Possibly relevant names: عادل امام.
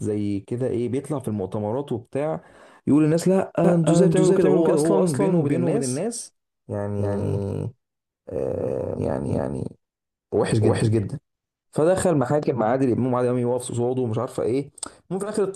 زي كده ايه بيطلع في المؤتمرات وبتاع يقول للناس لا انتوا ازاي بتعملوا كده وهو اصلا بينه وبين الناس يعني آه يعني وحش جدا فدخل محاكم مع عادل امام وعادل امام يقف قصاده ومش عارفه ايه المهم في الاخر